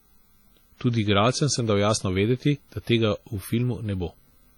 Tudi igralcem sem dal jasno vedeti, da tega v filmu ne bo.